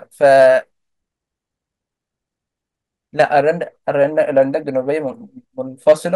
ف لا أيرلندا أيرلندا أيرلندا الجنوبية من- منفصلة